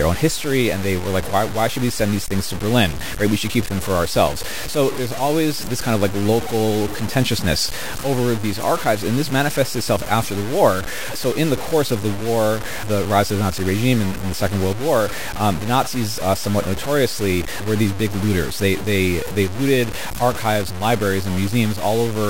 own history. And they were like, why, why should we send these things to Berlin? Right? We should keep them for ourselves. So there's always this kind of like local contentiousness over these archives. And this manifests itself after the war. So in the course of the war, the rise of the Nazi regime in, in the Second World War, um, the Nazis uh, somewhat notoriously were these big looters. They, they, they looted archives and libraries and museums all over